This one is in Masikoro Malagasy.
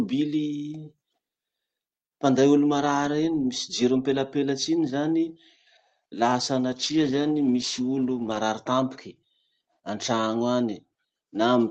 tobily mpanday olo marary reny misy jiro mipelapelatsy iny zany. Laha sanatria zany misy olo marary tampoky antrano any, na amy